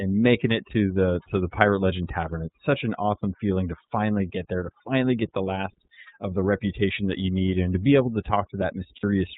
and making it to the to the Pirate Legend Tavern. It's such an awesome feeling to finally get there, to finally get the last of the reputation that you need, and to be able to talk to that mysterious